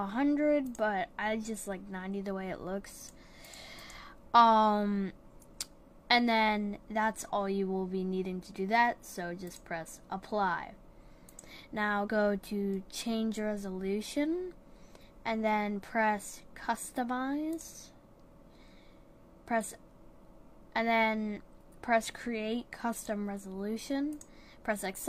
100 but I just like 90 the way it looks um, and then that's all you will be needing to do that, so just press apply. Now go to change resolution and then press customize. Press and then press create custom resolution. Press